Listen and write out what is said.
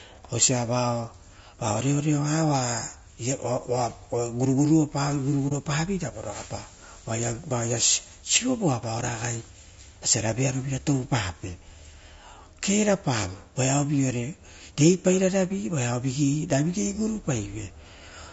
osia vaia reoa oa guruguroopavoi vonogapa oaia. Sovoavao ragai, oisiora vearovira toupapei. Keraporo voearo reipai raravi. Ra vigei guru pave